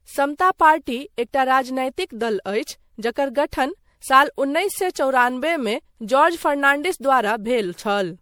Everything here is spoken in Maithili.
समता पार्टी एकटा राजनैतिक दल अछि जकर गठन साल उन्नैस सए चौरानबे मे जॉर्ज फर्नान्डिस द्वारा भेल छल।